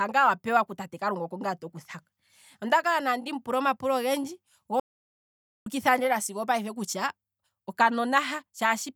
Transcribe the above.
pewa ike keshe ku tate kalunga, oko ngaa toku thako, ondakala ne handi pula ogendji, tsho dhimbulukithandje kutya, okanona ha, shaashi